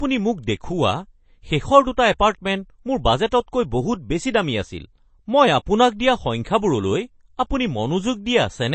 আপুনি মোক দেখুওৱা শেষৰ দুটা এপাৰ্টমেণ্ট মোৰ বাজেটতকৈ বহুত বেছি দামী আছিল। মই আপোনাক দিয়া সংখ্যাবোৰলৈ আপুনি মনোযোগ দি আছেনে?